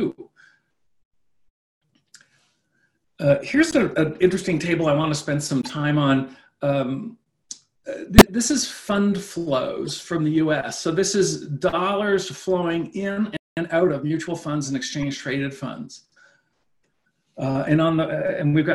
II. Uh, here's an interesting table I want to spend some time on. Um, th this is fund flows from the US. So, this is dollars flowing in and out of mutual funds and exchange traded funds. Uh, and on the and we've got